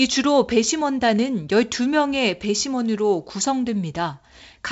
이 주로 배심원단은 12명의 배심원으로 구성됩니다.